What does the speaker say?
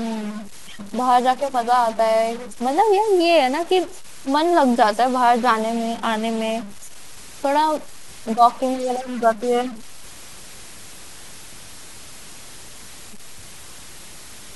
हम्म बाहर जाके मजा आता है मतलब यार ये है ना कि मन लग जाता है बाहर जाने में आने में थोड़ा वॉकिंग वगैरह हो जाती है